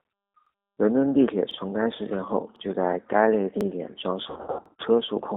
伦敦地铁从该事件后就在该类地点装设了车速控